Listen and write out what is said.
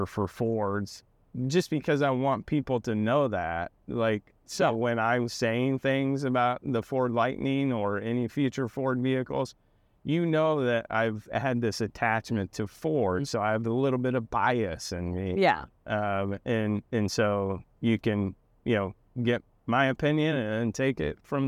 for Fords just because I want people to know that. Like, so when I'm saying things about the Ford Lightning or any future Ford vehicles, you know that I've had this attachment to Ford, mm-hmm. so I have a little bit of bias in me. Yeah. Um, and and so you can you know get my opinion and take it from